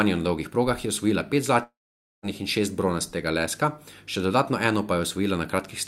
na dolgih progah je osvojila pet zlatih, srebrnih in šest bronastega leska, še dodatno eno pa je osvojila na kratkih